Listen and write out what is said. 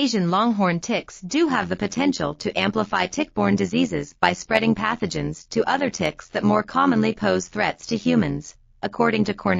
Asian longhorn ticks do have the potential to amplify tick-borne diseases by spreading pathogens to other ticks that more commonly pose threats to humans, according to Cornell